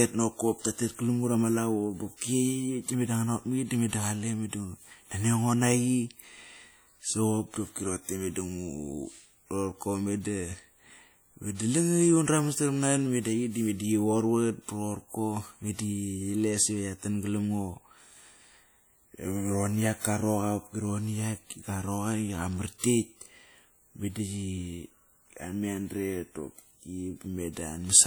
nakop ratet galam ut ama lavo bopki ekt, ekt meda nguat naqot maqi meda qale, media nani ango naqi. Soqop di roqote meda ngu roroko meda langakt udraman saram na meda qi meda qivorvat ba rorko. Meda qiles iva ya tan galam ngo va roqor na yak ga roqa iqamat ktekt. Meda